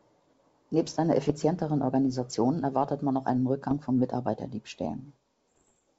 Nebst einer effizienteren Organisation erwartet man auch einen Rückgang von Mitarbeiterdiebstählen.